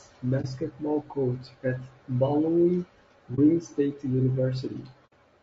basketball coach at Bowling Green State University.